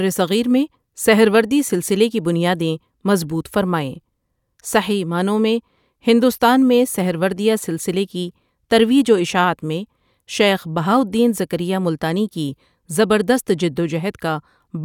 صغیر میں سہروردی سلسلے کی بنیادیں مضبوط فرمائیں صحیح معنوں میں ہندوستان میں سہروردیہ سلسلے کی ترویج و اشاعت مین شیخ بہاء الدین زکریا ملتانی کی زبردست جدوجہد کا